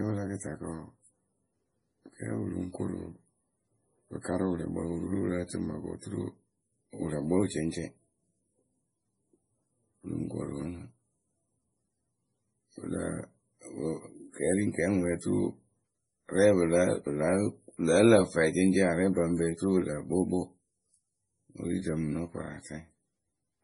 we la kɨtakǝ, kɛɛ ri ŋ kɛɛ ŋwe oturu. rɛɛ pɨ lǝ pɨ lǝ pǝ lǝ́ǝ lǝ fɛɛceŋceŋ arɛɛpǝ ŋpe oturu pɨ lǝ kpookpoo,